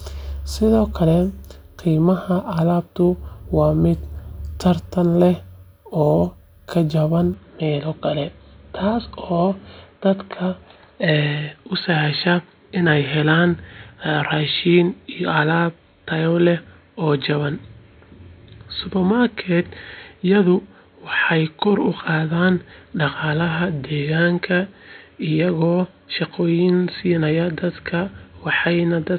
sithokale qimo tartan leh oo dadka u sahasha rashin iyo alab tayo leh oo jawan, supermarket iyadha oo ee kor u qadhan deganka iyaga oo sinaya dadka waxena